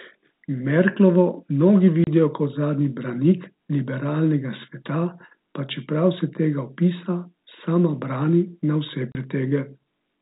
Merklovo mnogi vidijo kot zadnji branik liberalnega sveta, pa čeprav se tega opisa sama brani na vse pretege.